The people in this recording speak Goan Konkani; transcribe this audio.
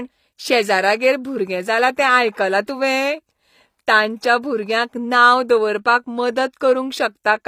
शेजाऱ्यागेर भुरगें जालां तें आयकलां तुवें? तांच्या भुरग्याक नांव दवरपाक मदत करूंक शकता